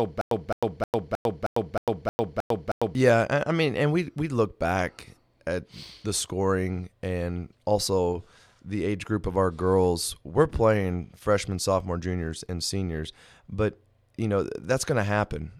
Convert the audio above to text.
yeah I mean and we we look back at the scoring and also the age group of our girls we're playing freshmen sophomore juniors and seniors but you know, that's going to happen.